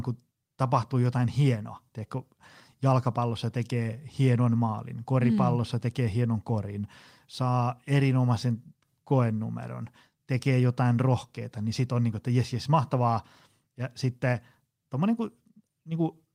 kun tapahtuu jotain hienoa. Tiedätkö, jalkapallossa tekee hienon maalin, koripallossa mm. tekee hienon korin, saa erinomaisen koenumeron, tekee jotain rohkeita, niin sitten on niin kuin, että jes, jes, mahtavaa. Ja sitten tuommoinen, kun niin kuin